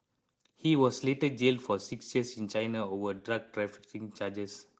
he was later jailed for six years in China over drug trafficking charges